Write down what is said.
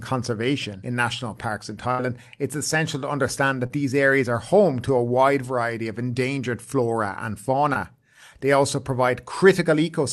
conservation in national parks in Thailand, it's essential to understand that these areas are home to a wide variety of endangered flora and fauna. They also provide critical ecosystem